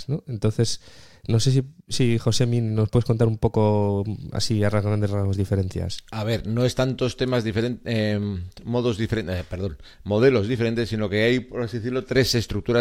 ¿no? Entonces, no sé si, si José nos puedes contar un poco mm, así a grandes rasgos diferencias. A ver, no es tantos temas diferentes, em, modos diferentes, eh, perdón, modelos diferentes, sino que hay, por así decirlo, tres estructuras